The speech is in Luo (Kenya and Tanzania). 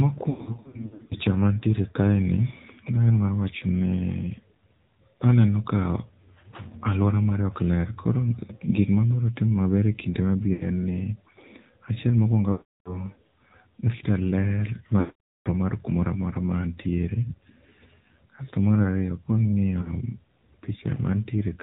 mokuongo ka wang'iyo picha mantiere kae ni aneno ka aluora mare ok ler, koro gimaa biro timo maber e kinde mabiro en ni achiel mokuongo rito ler mar mar kumoro amora mar kuma antiere. Kasto mar ariyo kwang'iyo picha mantiere